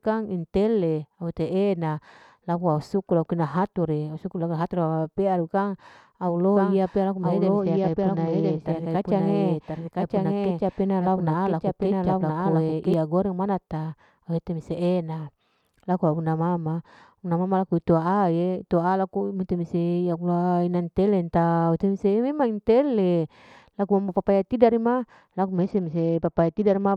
ka, intele au hete e'ena, laku au sukru hina hature, au sukru au hina hature au pea kang au loi pea laku mehete mese aipuna tarasi kacang'e, aipuna kecap ena leaku iya goreng manata au hete mese e'ena, laku auhuna ma ma, huna ma ma laku itu a'aye, itu'a laku imiti misi ya allah inantele sa, memang intele, laku papaya tidar rima, semese papaya tidar rima